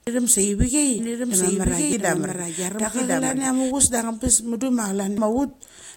karatdithom sai vai da mam ar a gia da marki. Dak klania muchus da angabes mudu ma klan ma ut